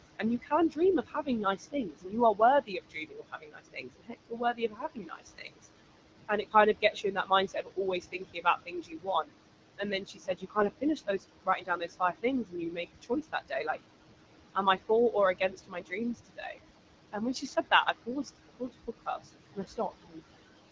and you can dream of having nice things and you are worthy of dreaming of having nice things and heck you're worthy of having nice things and it kind of gets you in that mindset of always thinking about things you want and then she said you kind of finish those writing down those five things and you make a choice that day like am i for or against my dreams today and when she said that i paused i paused the podcast and i stopped in